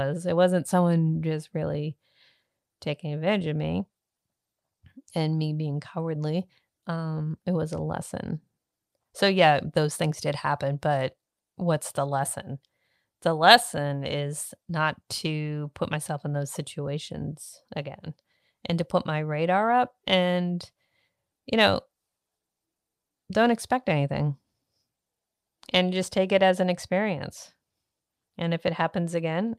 was. It wasn't someone just really taking advantage of me and me being cowardly. Um, it was a lesson. So, yeah, those things did happen, but what's the lesson? The lesson is not to put myself in those situations again and to put my radar up and, you know, don't expect anything and just take it as an experience. And if it happens again,